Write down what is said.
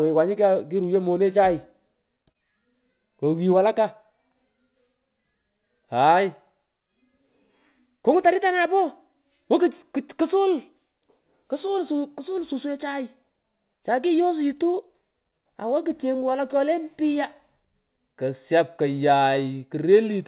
angwanyu kiroyo monechay ighn aghi walaka ngalan pich aay kungun taritany poo kungun ksul ksul sus ksul suswechay chakiyositu awo kuchengu walak chole mpya ksyap koyay ikrelit